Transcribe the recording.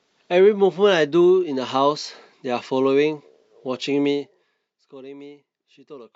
every movement I do in the house they are following watching me scolding me she told the